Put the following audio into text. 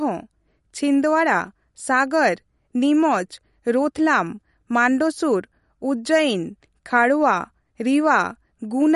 ᱦᱚᱸ, ᱪᱷᱤᱱᱫᱣᱟᱲᱟ, ᱥᱟᱜᱚᱨ, ᱱᱤᱢᱚᱪ, ᱨᱳᱛᱷᱞᱟᱢ, ᱢᱟᱱᱰᱥᱩᱨ, ᱩᱡᱡᱚᱭᱱᱤ, ᱠᱷᱟᱸᱰᱣᱟ, ᱨᱤᱣᱟ, ᱜᱩᱱᱟ